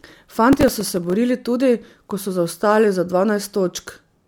Fantje so se borili tudi, ko so zaostajali za dvanajst točk.